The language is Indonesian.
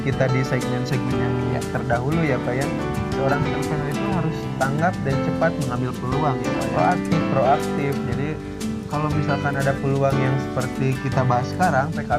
kita di segmen-segmen yang ya, terdahulu ya Pak ya seorang entrepreneur itu harus tanggap dan cepat mengambil peluang ya Pak ya. proaktif proaktif jadi kalau misalkan ada peluang yang seperti kita bahas sekarang